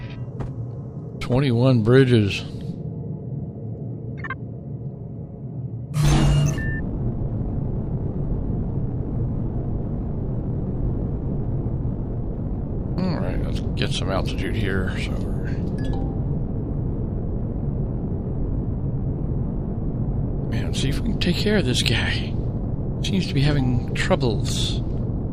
21 bridges. Alright, let's get some altitude here. So see if we can take care of this guy. Seems to be having troubles.